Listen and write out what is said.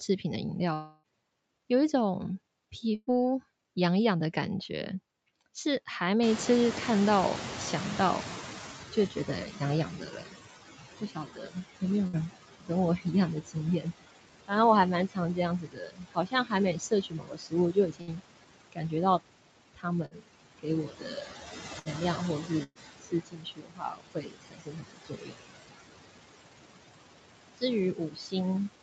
制品的饮料，有一种皮肤。痒痒的感觉，是还没吃，看到想到就觉得痒痒的了。不晓得有没有人有跟我一样的经验。反正我还蛮常这样子的，好像还没摄取某个食物，就已经感觉到他们给我的能量，或者是吃进去的话会产生什么作用。至于五星，就